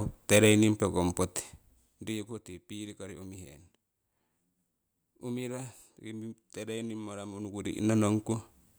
training pokong poti rikuu tii piiri kori umihenong, umiro traningmaramo unuku ri'nonongku